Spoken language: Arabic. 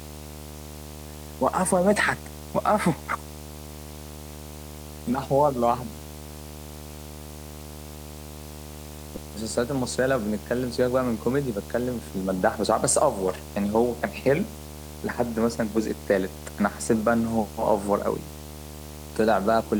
وقفوا يا مدحت وقفوا ده حوار لوحده المسلسلات المصريه لو بنتكلم سيبك بقى من كوميدي بتكلم في المداح بصراحه بس افور يعني هو كان حلو لحد مثلا الجزء الثالث انا حسيت بقى ان هو افور قوي طلع بقى كل